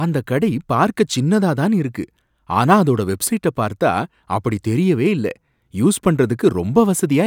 அந்த கடை பார்க்க சின்னதா தான் இருக்கு, ஆனா அதோட வெப்சைட்ட பார்த்தா அப்படி தெரியவே இல்ல, யூஸ் பண்றதுக்கு ரொம்ப வசதியா